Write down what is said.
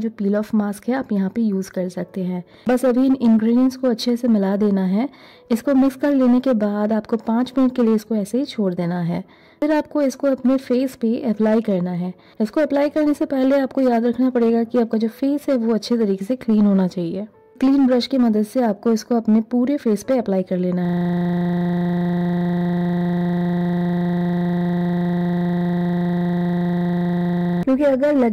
जो पील of mask है आप यहाँ पे यूज़ कर सकते हैं बस अभी इन इंग्रेडिएंट्स को अच्छे से मिला देना है इसको मिक्स कर लेने के बाद आपको पाँच मिनट के लिए इसको ऐसे ही छोड़ देना है फिर आपको इसको अपने फेस पे अप्लाई करना है इसको अप्लाई करने से पहले आपको याद रखना पड़ेगा कि आपका जो फेस है वो अच्छे तरीके से क्लीन होना चाहिए क्लीन ब्रश की मदद से आपको इसको अपने पूरे फेस पे अप्लाई कर लेना क्योंकि अगर